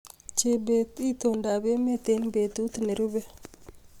Chebet, itondoab emet eng betut nerube